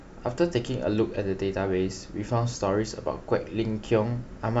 after taking a look at the database we found stories about Quek Ling Kiong Ahmad